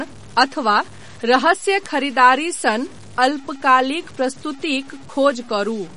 अथवा रहस्य खरीदारी सन अल्पकालिक प्रस्तुतिक खोज करू।